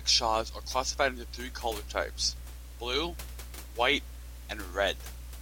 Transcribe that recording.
rickshaws are classified into three color types: blue, white and red.